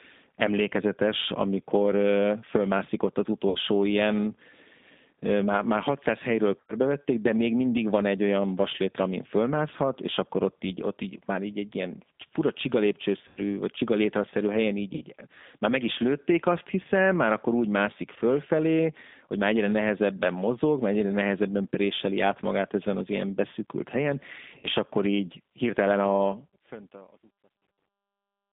emlékezetes, amikor fölmászik ott az utolsó ilyen már, már 600 helyről körbevették, de még mindig van egy olyan vaslétra, amin fölmászhat, és akkor ott így, ott így már így egy ilyen fura csigalépcsőszerű, vagy csigalétraszerű helyen így, így már meg is lőtték azt hiszem, már akkor úgy mászik fölfelé, hogy már egyre nehezebben mozog, már egyre nehezebben préseli át magát ezen az ilyen beszükült helyen, és akkor így hirtelen a, fönt az utcaszintről mutatják,